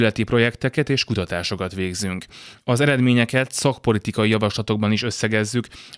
projekteket és kutatásokat végzünk. Az eredményeket szakpolitikai javaslatokban is összegezzük